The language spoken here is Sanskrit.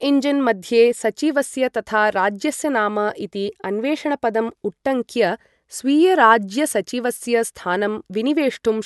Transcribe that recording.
इन्जिन् मध्ये सचिवस्य तथा राज्यस्य नाम इति अन्वेषणपदम् उट्टङ्क्य स्वीयराज्यसचिवस्य स्थानं विनिवेष्टुं